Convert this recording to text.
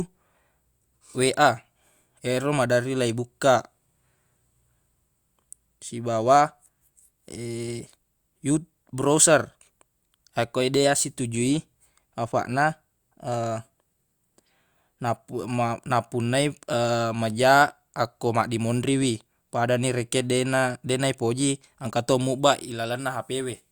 we a yero maderri leibukka sibawa yub- broser akko deq yassitujui afaq na nappu- ma- nappunnai maja akko maddimonri wi pada ni rekeng dena dena ipoji e engka to mubba ilalenna hape we.